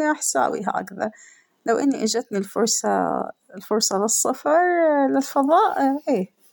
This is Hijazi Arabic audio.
راح ساويها هكذا ، لو إنى إجاتنى الفرصة الفرصة للسفر للفضاء أى